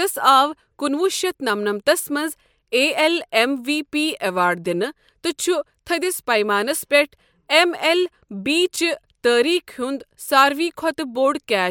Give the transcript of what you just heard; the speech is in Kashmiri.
آو کنوہ شیتھ نمنمتھس منٛز A L M V P award دِنہٕ تہٕ چھُ تٔھدِس پَیمانَس پٮ۪ٹھ ایم ایل بی چہ تٲریٖخ ہُنٛد ساروٕے کھۄتہٕ بوٚڑ کیچ